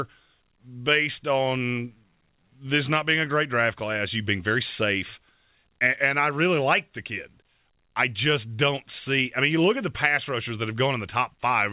based on this not being a great draft class, you being very safe and, and I really like the kid. I just don't see. I mean, you look at the pass rushers that have gone in the top five